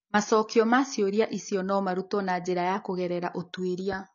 Macokio ma ciũria icio no marutwo na njĩra ya kũgerera ũtuĩria.